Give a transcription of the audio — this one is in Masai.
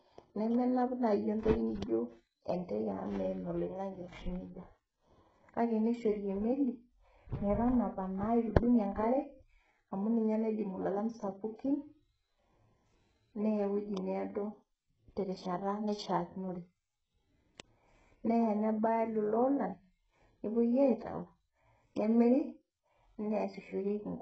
nemenap naajo entoki naijo enteke amu meim oloingange eiroshi nejia. kake neishori naa emeli metanapa aitudung enkare amu ninye naa naidimu lolan sapukin neya eweji needo terishata naishaakinore .neya nebaya lelo olan ,nepuoi aitayu nemiri niasishoreki